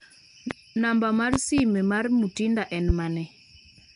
namba mar sime mar Mutinda en mane